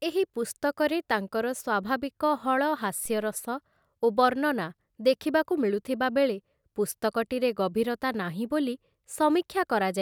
ଏହି ପୁସ୍ତକରେ ତାଙ୍କର ସ୍ୱାଭାବିକ ହଳ ହାସ୍ୟରସ ଓ ବର୍ଣ୍ଣନା ଦେଖିବାକୁ ମିଳୁଥିବାବେଳେ, ପୁସ୍ତକଟିରେ ଗଭୀରତା ନାହିଁ ବୋଲି ସମୀକ୍ଷା